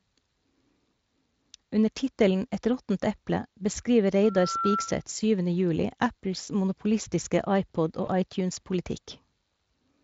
Under tittelen "Et råttent eple" beskriver Reidar Spigseth syvende juli Apples monopolistiske iPod- og iTunes-politikk.